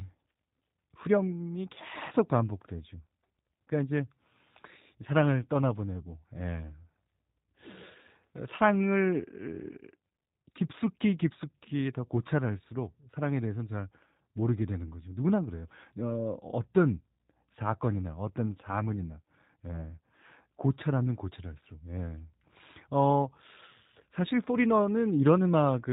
후렴이 계속 반복되죠. 그러니까 이제 사랑을 떠나보내고 예. 사랑을 깊숙이 깊숙이 더 고찰할수록 사랑에 대해서는 잘 모르게 되는 거죠. 누구나 그래요. 어, 어떤 사건이나 어떤 사문이나 예. 고찰하면 고찰할수록 예. 어 사실 포리너는 이런 음악을